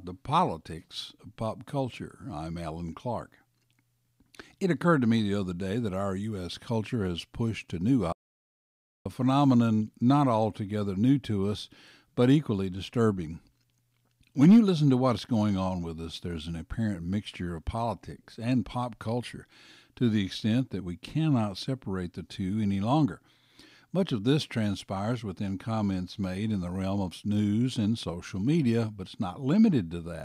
the politics of pop culture. I'm Alan Clark. It occurred to me the other day that our U.S. culture has pushed to new a phenomenon not altogether new to us, but equally disturbing. When you listen to what's going on with us, there's an apparent mixture of politics and pop culture to the extent that we cannot separate the two any longer. Much of this transpires within comments made in the realm of news and social media, but it's not limited to that.